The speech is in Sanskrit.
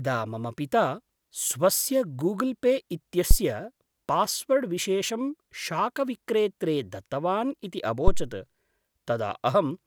यदा मम पिता स्वस्य गूगल् पे इत्यस्य पास्वर्ड्विशेषं शाकविक्रेत्रे दत्तवान् इति अवोचत् तदा अहं